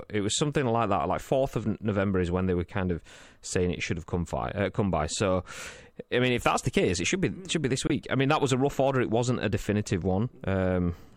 it was something like that. Like fourth of November is when they were kind of saying it should have come by. Uh, come by. So, I mean, if that's the case, it should be it should be this week. I mean, that was a rough order. It wasn't a definitive one. Um,